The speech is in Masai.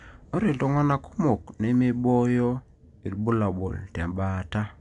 Ore iltungana kumok nemiboyo ilbulabul tembaata.